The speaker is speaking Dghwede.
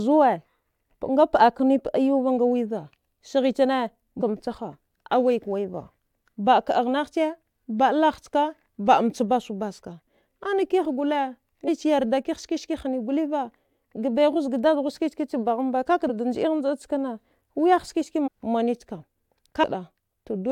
zuwa nga pəakipəa yauva ngawiva sghichane mchaha awika waiva ba. a kəagh naghche ba. a lahchka ba. a mcha basubaska anakiha gole walicha yardakigh skiski hni goliva gabaighu zga dadghuwa skiskecha baghammba kakada njəigh njəa chkana wiyah skiski maniwska kada kəa to doli